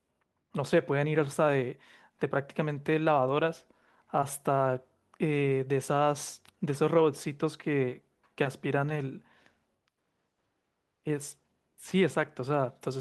no sé, pueden ir hasta de, de prácticamente lavadoras hasta eh, de esas, de esos robotcitos que, que aspiran el, es, sí, exacto, o sea, entonces